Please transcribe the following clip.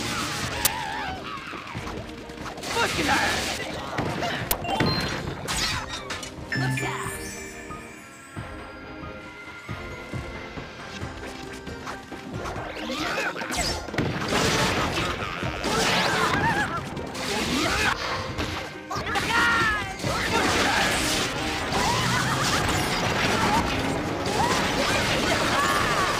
Look at that! What's that?